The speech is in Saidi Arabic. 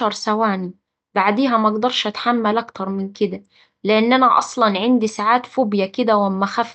ثواني بعديها مقدرش أتحمل أكتر من كدا لأن أنا أصلا عندي ساعات فوبيا كدا وأما أخاف